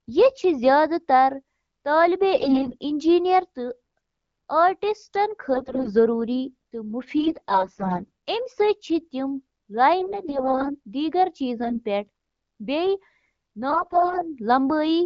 تھاونہٕ